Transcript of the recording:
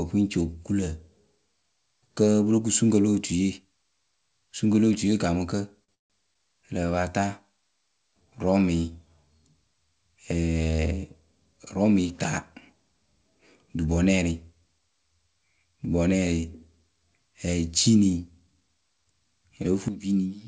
pɨ ŋ ci o ku lǝ̈ kǝ́ pɨlo kusuŋkǝ lo otui. Kusuŋkǝwe lo otuiye yǝ kaamɨ kǝ́ ǝ lǝh pǝ a pa taa rhume rhume ta dibonnère, bonnère, jinni o lóo fuu jini yi